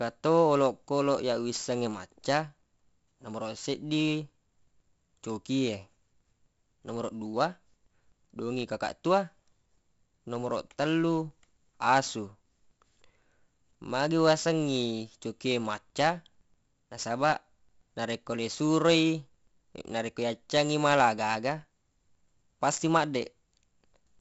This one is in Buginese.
to olokoloq iyya wissengnge macca nomoroq seddi coki e nomoroq dua dongiq kakaq tua nomoroq tellu asu magi wasengngi coki e macca nasabaq narekko lesuroi narekko yacciangngi mala agaga pasti maddeq